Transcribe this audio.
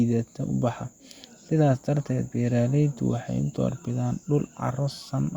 lidato sidas dartet beraleydu waxay dorbidan dul caro san